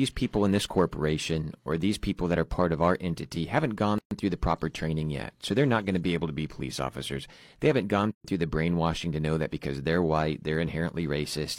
these people in this corporation or these people that are part of our entity haven't gone through the proper training yet. So they're not going to be able to be police officers. They haven't gone through the brainwashing to know that because they're white, they're inherently racist